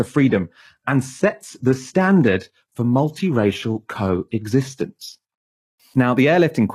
freedom and sets the standard for multiracial coexistence. Now, the airlift in